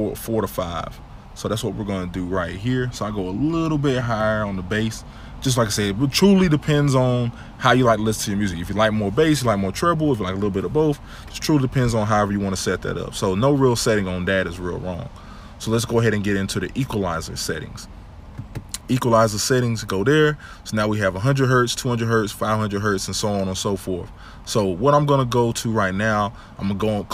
four to five. So that's what we're gonna do right here. So I go a little bit higher on the bass. Just like I said, it truly depends on how you like to listen to your music. If you like more bass, you like more treble, if you like a little bit of both, it truly depends on however you wanna set that up. So no real setting on that is real wrong. So let's go ahead and get into the equalizer settings. Equalizer settings, go there. So now we have 100 hertz, 200 hertz, 500 hertz, and so on and so forth. So what I'm gonna go to right now, I'm gonna go and